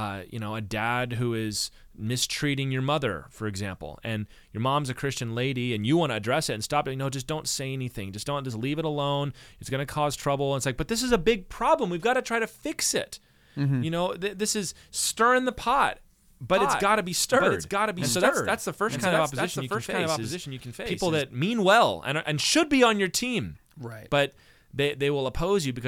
uh, you know, a dad who is mistreating your mother, for example, and your mom's a Christian lady and you want to address it and stop it, no, just don't say anything. Just don't, just leave it alone. It's going to cause trouble. And it's like, but this is a big problem. We've got to try to fix it. Mm-hmm. You know, th- this is stirring the pot, but it's got to be stirred. Mm-hmm. And so mm. that's that's the first kind of opposition you can face is people that mean well and, and should be on your team. Right. But they, they will oppose you because